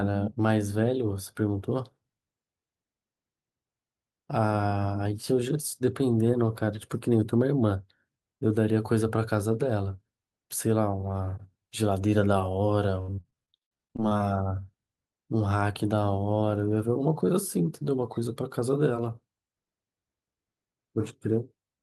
Cara, mais velho, você perguntou? Ah, aí se eu, já- se dependendo, cara, tipo que nem eu tenho uma irmã, eu daria coisa pra casa dela. Sei lá, uma geladeira da hora, um- uma Um hack da hora, né? Uma coisa assim, entendeu? Uma coisa pra casa dela. Pode crer.